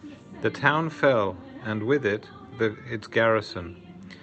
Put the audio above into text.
The town fell and with it, its garrison,